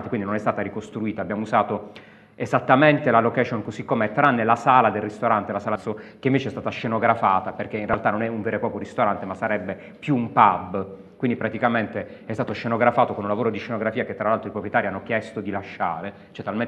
quindi non è stata ricostruita, abbiamo usato esattamente la location così com'è, tranne la sala del ristorante, la sala pranzo, che invece è stata scenografata perché in realtà non è un vero e proprio ristorante, ma sarebbe più un pub. Quindi praticamente è stato scenografato con un lavoro di scenografia che tra l'altro i proprietari hanno chiesto di lasciare, cioè talmente